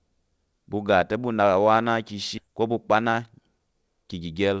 ɓu ga te ɓu nak awo á na ka̱ ishi ko ɓu kpan na ka̱ ìgigə́l